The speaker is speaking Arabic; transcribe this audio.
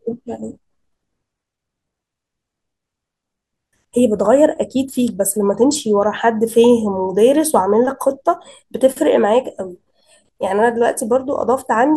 هي بتغير اكيد فيك بس لما تمشي ورا حد فاهم ودارس وعامل لك خطه بتفرق معاك يعني انا دلوقتي برضو اضفت عندي